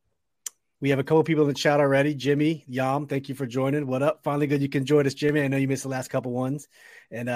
we have a couple people in the chat already. Jimmy Yam, thank you for joining. What up? Finally, good you can join us, Jimmy. I know you missed the last couple ones. And